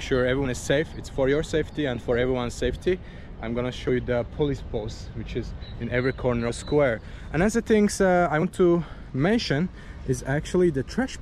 sure everyone is safe it's for your safety and for everyone's safety I'm gonna show you the police post which is in every corner the square another things uh, I want to mention is actually the trash